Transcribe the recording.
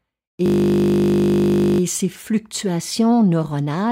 Et ces fluctuations neuronales